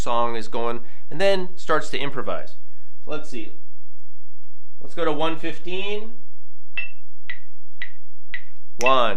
song is going, and then starts to improvise. So let's see. Let's go to 115. One,